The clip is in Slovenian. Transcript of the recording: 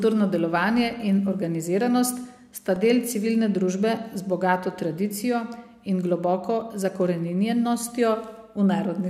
kulturno delovanje in organiziranost sta del civilne družbe z bogato tradicijo in globoko zakoreninjenostjo v narodni